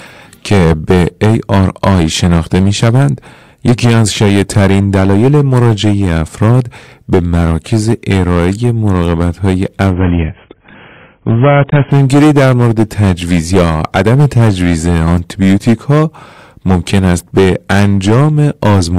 که به ARI شناخته می شوند یکی از شایع ترین دلایل مراجعه افراد به مراکز ارائه مراقبت های اولیه است و تصمیم گیری در مورد تجویز یا عدم تجویز آنتیبیوتیک ها ممکن است به انجام آزمایش